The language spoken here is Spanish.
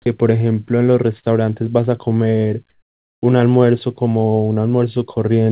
que por ejemplo en los restaurantes vas a comer un almuerzo como un almuerzo corriente